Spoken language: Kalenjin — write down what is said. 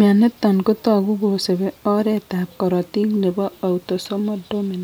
Mianitani kotagu kosubi oret ab korotik nebo autosomal dominant